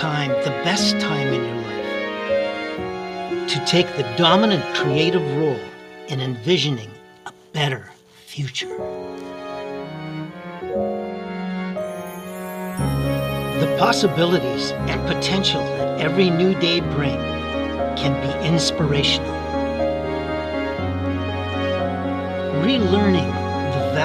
time, the best time in your life, to take the dominant creative role in envisioning a better future. The possibilities and potential that every new day brings can be inspirational. Relearning the